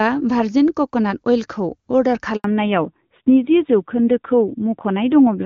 भारजिन कक'नाट अइलखौ अर्डार खालामनायाव स्निजि जौखोन्दोखौ मुंख'नाय दङब्ला,